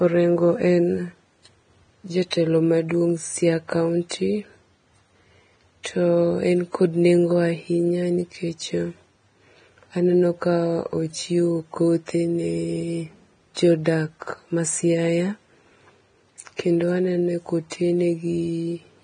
Orengo en jatelo maduong' Siaya county. To en kod nengo ahinya nikech aneno ka ochiwo kothe nee jodak ma Siaya, kendo aneno ka otene gi